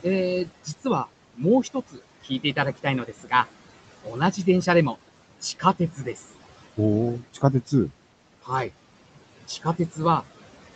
えー、実はもう一つ聞いていただきたいのですが、同じ電車でも地下鉄です。おお、地下鉄は、